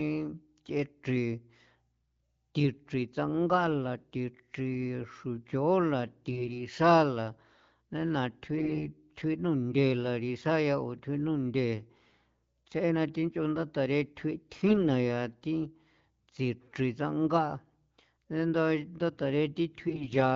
nch'ee chrin thi chrin tsangala thi chrin xro nchoola thi sala nenaa thjuin thjuin nunthe la risaya o thjuin nunthe tseena thi nch'on nda taree thjuin jinna yaa thi tsii chrin tsanga re nda tare thi thjuin nchaa